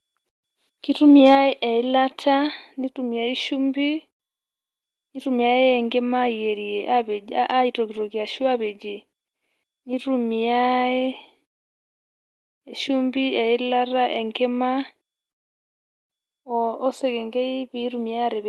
Keitumiai eilata, neitumiai shumpi, neitumiai enkima ayerie, apejie, aitokitokie ashu apejie, neitumiai shumpi, eilata, enkima o sekenkei peitumiai